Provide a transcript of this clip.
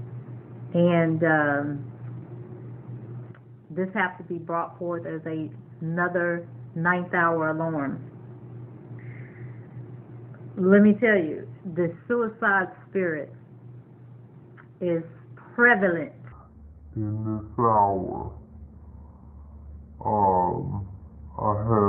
And um, this has to be brought forth as a, another ninth hour alarm let me tell you, the suicide spirit is prevalent in this hour. Um, I had